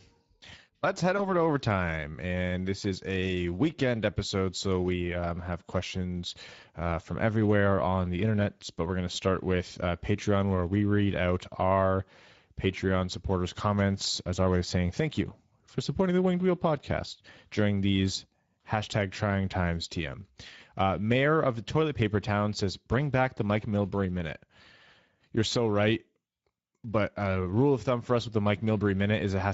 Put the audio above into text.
Let's head over to overtime. And this is a weekend episode, so we um, have questions uh, from everywhere on the internet. But we're going to start with uh, Patreon, where we read out our Patreon supporters' comments as our way of saying thank you for supporting the Winged Wheel podcast during these Hashtag trying times TM. Uh, Mayor of the Toilet Paper Town says, bring back the Mike Milbury minute. You're so right. But a rule of thumb for us with the Mike Milbury minute is it has